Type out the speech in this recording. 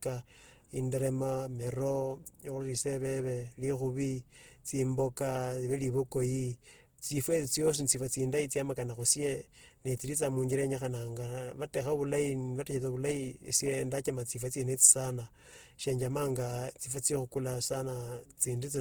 inderemma miroo isebebe likhubi chimboka libokoi chifwa icho chyosi nachibaa chindayi chia amakana kesie nechikicha muinjila yenyekhana batekha bulay iin bateka bulayii isie ndachama chifwa chiro sana chye